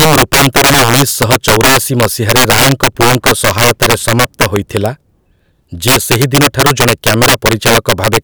ରୂପାନ୍ତରଣ ଉଣେଇଶ ଶହ ଚଉରାଶି ମସିହାରେ ରାୟଙ୍କ ପୁଅଙ୍କ ସହାୟତାରେ ସମାପ୍ତ ହୋଇଥିଲା, ଯିଏ ସେହିଦିନଠାରୁ ଜଣେ କ୍ୟାମେରା ପରିଚାଳକ ଭାବେ